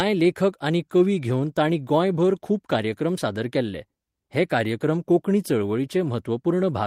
कांय लेखक आनी कवी घेवन ताणी गोंयभर खूब कार्यक्रम सादर केल्ले. हे कार्यक्रम कोंकणी चळवळीचे म्हत्वपूर्ण भाग